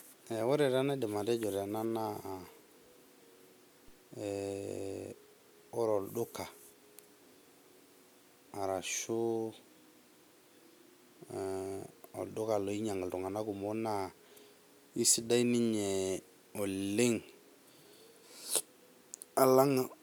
Ore taa enaidim atejo tena naa ore olduka arashuu olduka oinyiang iltunganak kumok naa aisidai ninye oleng alang